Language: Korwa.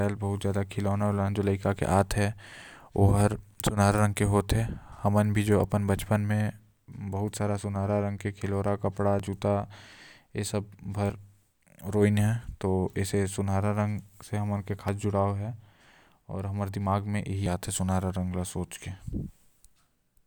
तारीफ दर्शाए बर करते।